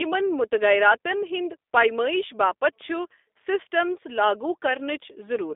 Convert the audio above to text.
یِمَن متغیراتَن ہُنٛد پیمٲئش باپتھ چھُ سسٹمز لاگو کرنٕچ ضرروٗت۔